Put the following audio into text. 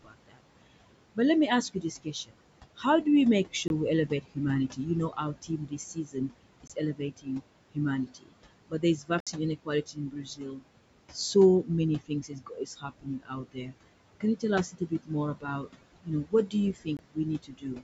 about that. But let me ask you this question How do we make sure we elevate humanity? You know, our team this season is elevating humanity, but there's vaccine inequality in Brazil. So many things is, is happening out there. Can you tell us a little bit more about, you know, what do you think we need to do